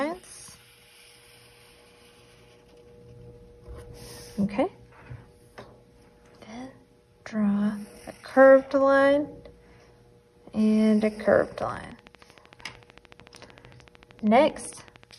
lines. Okay. Then draw a curved line and a curved line. Next,